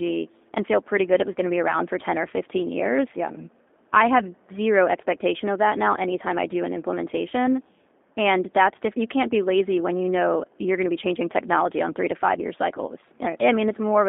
and feel pretty good it was going to be around for 10 or 15 years. Yeah. I have zero expectation of that now anytime I do an implementation. And that's different. You can't be lazy when you know you're going to be changing technology on three to five year cycles. Right. I mean, it's more